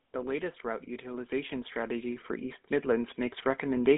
The latest Route Utilisation Strategy for the East Midlands makes recommendations